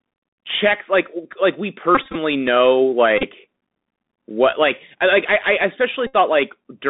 checks like like we personally know like what like I, like I, I especially thought like